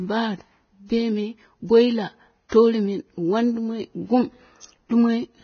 bat, bemei, boila torumen, wandumoi, gum. Dumoi,